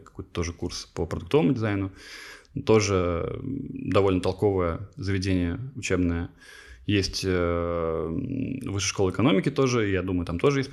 какой-то тоже курс по продуктовому дизайну. Тоже эм, довольно толковое заведение учебное. Есть э, высшая школа экономики тоже, я думаю, там тоже есть